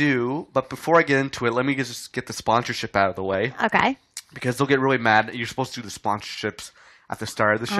do. But before I get into it, let me just get the sponsorship out of the way. Okay. Because they'll get really mad. You're supposed to do the sponsorships at the start of the